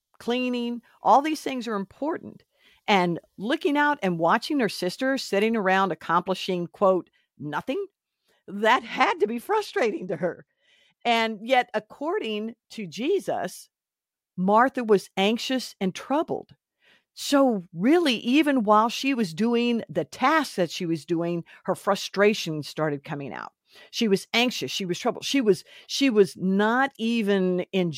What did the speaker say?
cleaning, all these things are important. And looking out and watching her sister sitting around accomplishing, quote, nothing, that had to be frustrating to her. And yet, according to Jesus, Martha was anxious and troubled. So, really, even while she was doing the task that she was doing, her frustration started coming out. She was anxious. She was troubled. She was she was not even